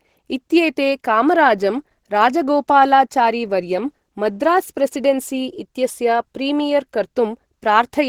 इत्येते कामराजं, राजागोपालाचारी वर्यं मद्रास् प्रेसिडन्सी इत्यस्य प्रीमियर् कर्तुं प्रार्थयन्त।